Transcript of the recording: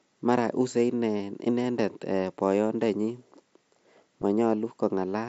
maran inendet kouset boyot nenyin komanyalu kongalal